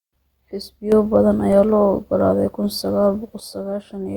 Xisbiyo badan ayaa la oggolaaday kuun sagal boqol sagashan iyo